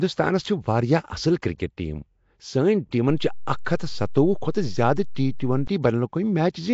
ہندوستانس چھ واریاہ اصل کرکٹ ٹیم سٲنۍ ٹیمن چھ اکھ ہتھ سَتوۄہُ کھۄتہٕ زیادٕ ٹی ٹُۄنٹی بین الاقوٲمی میچ